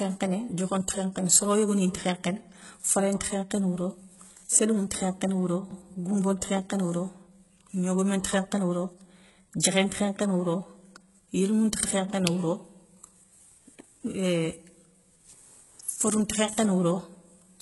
khénkhéné, diokho nti khénkhéné, soroyogoni nti khénkhéné, féré nti khénkhéné wouro, sélouŋou nti khénkhéné wouro, goumbo nti khénkhéné wouro, gnogomé nti khénkhéné, diékhé nti khénkhéné wouro, yélouŋou nti khénkhéné wouro, eehh, forou nti khénkhéné wouro,